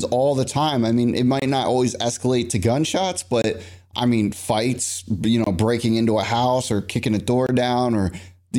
all the time. I mean, it might not always escalate to gunshots, but I mean, fights, you know, breaking into a house or kicking a door down or, you